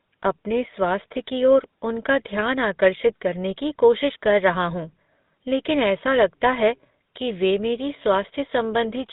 अपने स्वास्थ्य की ओर उनका ध्यान आकर्षित करने की कोशिश कर रहा हूँ लेकिन ऐसा लगता है कि वे मेरी स्वास्थ्य संबंधी